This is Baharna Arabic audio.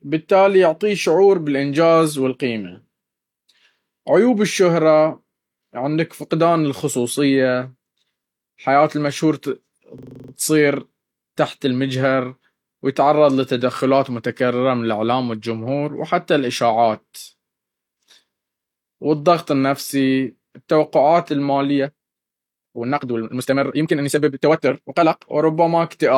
بالتالي يعطيه الشعور بالإنجاز والقيمة عيوب الشهرة عندك فقدان الخصوصية حياة المشهور تصير تحت المجهر، ويتعرض لتدخلات متكررة من الإعلام والجمهور وحتى الإشاعات. والضغط النفسي التوقعات العالية والنقد المستمر يمكن أن يسبب توتر وقلق وربما